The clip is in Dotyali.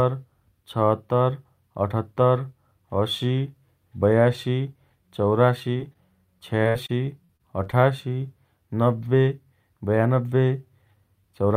छहत्तर, अठहत्तर, असी, बयासी, चौरासी, छयासी, अठासी, नब्बे, बयान्नब्बे,